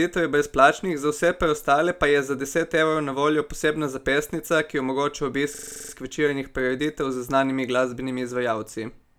je brezplačnih, za vse preostale pa je za deset evrov na voljo posebna zapestnica, ki omogoča obisk večernih prireditev z znanimi glasbenimi izvajalci.